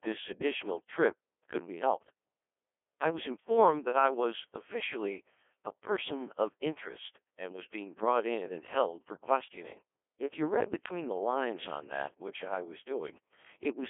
this additional trip couldn't be helped. I was informed that I was officially a person of interest and was being brought in and held for questioning. If you read between the lines on that, which I was doing, it was